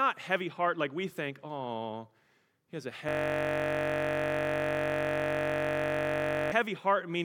not heavy heart like we think, oh, he has a heavy heavy heart meaning